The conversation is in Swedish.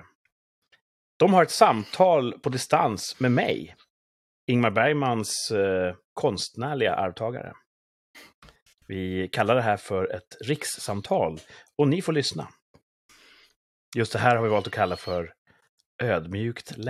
De har ett samtal på distans med mig, Ingmar Bergmans eh, konstnärliga arvtagare. Vi kallar det här för ett rikssamtal och ni får lyssna. Just det här har vi valt att kalla för ödmjukt läge.